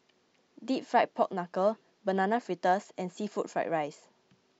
Deep Fried Pork Knuckle Banana Fritters and Seafood Fried Rice